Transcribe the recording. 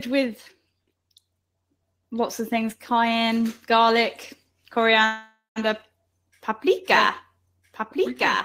with lots of things: cayenne, garlic, coriander, paprika. Paprika. Hey,